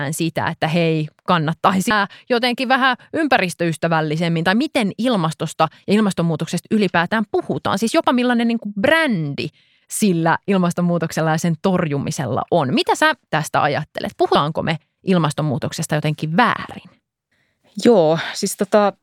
sitä, että hei, kannattaisi elää jotenkin vähän ympäristöystävällisemmin tai miten ilmastosta ja ilmastonmuutoksesta ylipäätään puhutaan. Siis jopa millainen niin kuin brändi sillä ilmastonmuutoksella ja sen torjumisella on. Mitä sä tästä ajattelet? Puhutaanko me ilmastonmuutoksesta jotenkin väärin? Joo, siis tota,